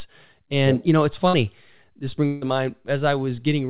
And you know, it's funny. This brings mind as I was getting